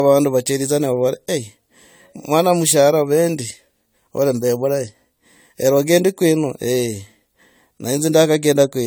vandu vacherizana vavora eeh mwana wa mshara ovendi ovora mbe vurahi rero ogendiko ino eeh na inzi ndakagendako